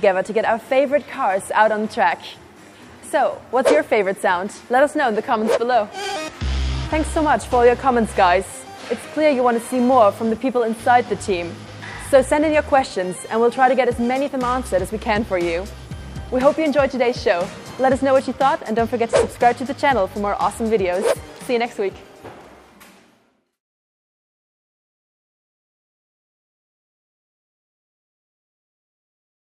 together to get our favorite cars out on the track. So, what's your favorite sound? Let us know in the comments below. Thanks so much for all your comments, guys. It's clear you want to see more from the people inside the team. So send in your questions and we'll try to get as many of them answered as we can for you. We hope you enjoyed today's show. Let us know what you thought and don't forget to subscribe to the channel for more awesome videos. See you next week.